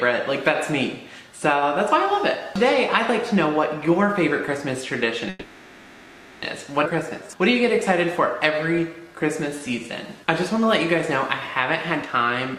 favorite. Like that's me. So that's why I love it. Today, I'd like to know what your favorite Christmas tradition is. What Christmas? What do you get excited for every Christmas season. I just wanna let you guys know I haven't had time